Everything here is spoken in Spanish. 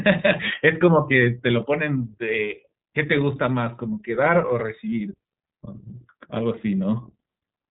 Es como que te lo ponen de... ¿Qué te gusta más? ¿Como que dar o recibir? Algo así, ¿no?